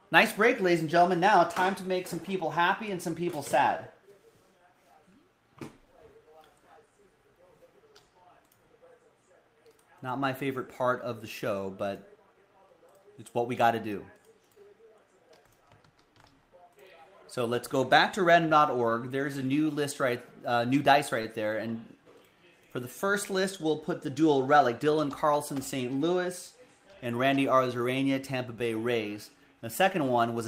Nice break, ladies and gentlemen. Now, time to make some people happy and some people sad. Not my favorite part of the show, but it's what we got to do. So let's go back to random.org. There's a new list right, uh, new dice right there. And for the first list, we'll put the dual relic: Dylan Carlson, St. Louis, and Randy Arozarena, Tampa Bay Rays. The second one was